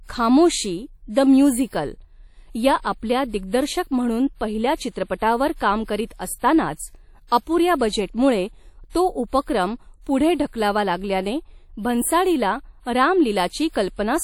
खामोशी the musical' या आपल्या दिग्दर्शक म्हणून पहिल्या चित्रपटावर काम करीत असतानाच, अपुऱ्या बजेटमुळे तो उपक्रम पुढे ढकलावा लागल्याने, भन्साळीला राम लीलाची कल्पना